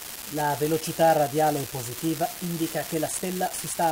La velocità radiale positiva indica che la stella si sta